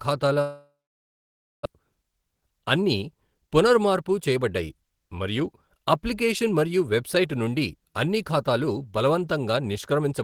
ఖాతాల అన్నీ పునరమర్పు చేయబడ్డాయి మరియు అప్లికేషన్ మరియు వెబ్సైట్ నుండి అన్ని ఖాతాలు బలవంతంగా నిష్క్రమించబడ్డాయి.